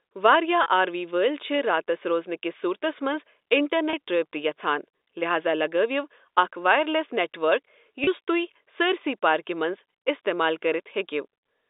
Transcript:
وارِیاہ R V وٲلۍ چھِ راتس روزنہٕ كِس صورتس منٛز اِنٹرنیٹ رٲبطہٕ یژھان لہاذا لگٲوِو اكھ وایر لی٘س نیٹ ؤرک یُس تُہۍ سٲرسٕے پاركہِ منز استعمال كٔرِتھ ہیكِو ۔